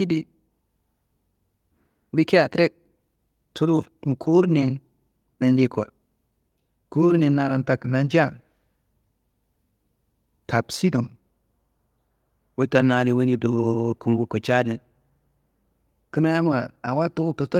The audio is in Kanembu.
di, bikia direk tudu kowurunia nanci kuwa. Kowurunia na lan tak nancia tabsina, wote na adi wuniyi dowo gumbu kutca adi. Kina yamma awo tumu dottoriyi